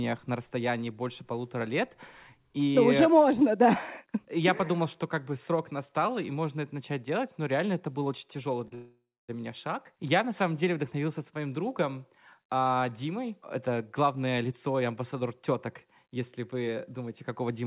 на расстоянии больше полутора лет. И то уже можно, да. Я подумал, что как бы срок настал, и можно это начать делать, но реально это был очень тяжелый для меня шаг. Я на самом деле вдохновился своим другом а, Димой. Это главное лицо и амбассадор теток если вы думаете, какого Дима